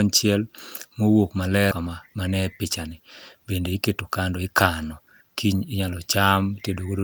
konchiel, mowuok maler kama mane pichani bende iketo kando ikano, kiny inyalo cham, itedogodo